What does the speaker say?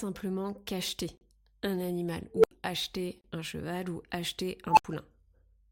simplement qu'acheter un animal acheter un cheval ou acheter poulain.